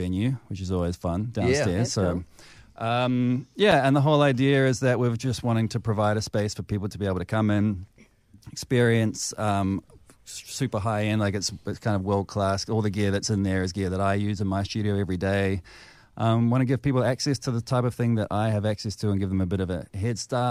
venue, which is always fun downstairs. Yeah, so, cool. um, yeah, and the whole idea is that we're just wanting to provide a space for people to be able to come in, experience um, super high end. Like it's, it's kind of world class. All the gear that's in there is gear that I use in my studio every day. Um, want to give people access to the type of thing that I have access to and give them a bit of a head start